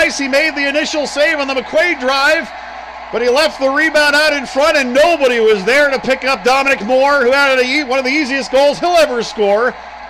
He made the initial save on the McQuaid drive, but he left the rebound out in front, and nobody was there to pick up Dominic Moore, who had one of the easiest goals he'll ever score.